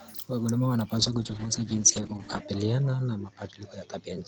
Wakulima wanapaswa kujifunza jinsi ya kukabiliana na mabadiliko ya tabianchi.